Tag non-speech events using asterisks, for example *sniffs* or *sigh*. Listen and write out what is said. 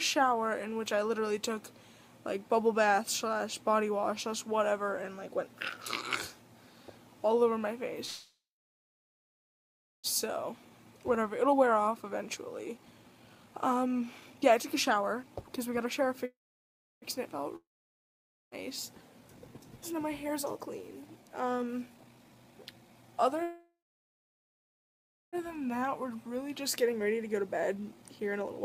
shower in which I literally took like bubble bath slash body wash slash whatever and like went *sniffs* all over my face. So whatever, it'll wear off eventually. Um, yeah, I took a shower because we got our shower fixed and it felt nice. So now my hair is all clean. Um, other than that, we're really just getting ready to go to bed here in a little